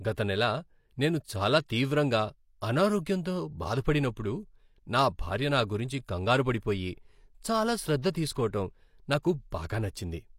గత నెల నేను చాలా తీవ్రంగా అనారోగ్యంతో బాధపడిప్పుడు నా భార్య నాగురించి కంగారుపడిపోయి, చాలా శ్రద్ధ తీసుకోవడం నాకు బాగా నచ్చింది.